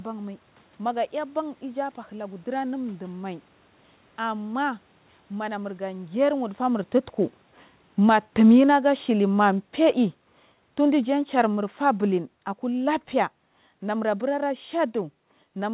ibanmai maga iban iju afahina lagudiri num dumai amma manamur ger wudufarmu tutku matumyinagu sii mafeyi ijan cermur faa belin labfena murabura shadu